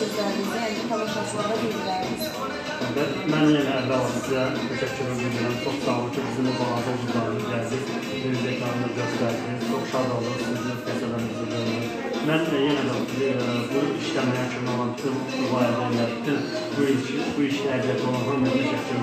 sözlərinizi həm də tamaşaçılara bildirəriniz. Mən yenə əvvəl sizə təşəkkür edirəm. Çox sağ olun ki, bizim obalarda olduğunuzu gəldiniz. Bizim ekranını göstərdiniz. Çox şad oldum sizin kəsələrinizi görmək. Mən yenə də bu e, işləməyə kimi olan bütün mülayəbənlər, bütün bu, iş, bu işlə əziyyət olan hamıya təşəkkür